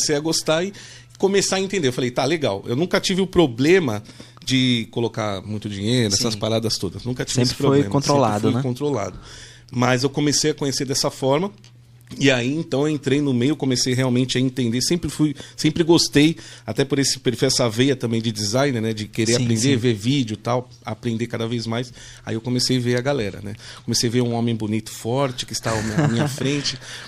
a gostar e, começar a entender. Eu falei, tá, legal. Eu nunca tive o problema de colocar muito dinheiro, Sim. essas paradas todas. Nunca tive Sempre esse problema. Foi controlado, Sempre fui né? controlado. Mas eu comecei a conhecer dessa forma. E aí, então, eu entrei no meio, comecei realmente a entender. Sempre fui, sempre gostei, até por esse perfil, essa veia também de designer, né? De querer sim, aprender, sim. ver vídeo tal, aprender cada vez mais. Aí eu comecei a ver a galera, né? Comecei a ver um homem bonito, forte, que está à minha frente.